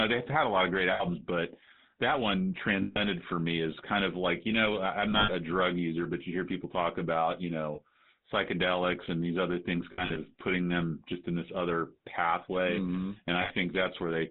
they've had a lot of great but that one transcended for me as kind of like you know i'm not a drug user but you hear people talk about you know psychedelics and these other things kind of putting them just in this other pathway. Mm-hmm. And I think that's where they